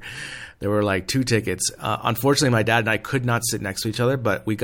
There were like two tickets. Uh, unfortunately, my dad and I could not sit next to each other, but we